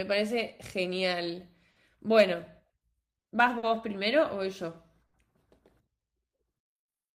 parece genial. Bueno, ¿vas vos primero o voy yo?